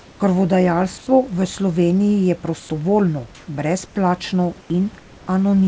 Krvodajalstvo v Sloveniji je prostovoljno, brezplačno in